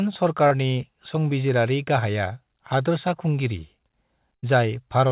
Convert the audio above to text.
सरकारनि संबिजिरारि गाहाया हादोरसाखुंगिरि, जाय